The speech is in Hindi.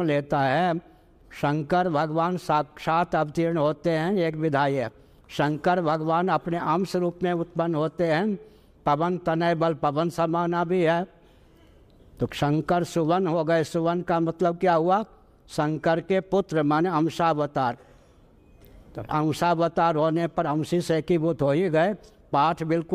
लेता है शंकर भगवान साक्षात अवतीर्ण होते हैं एक विधायक शंकर भगवान अपने अंश रूप में उत्पन्न होते हैं पवन तनय बल पवन समाना भी है तो शंकर सुवन हो गए सुवन का मतलब क्या हुआ शंकर के पुत्र माने अंशावतार तो अंशावतार होने पर अंशी से एकीभूत हो ही गए पाठ बिल्कुल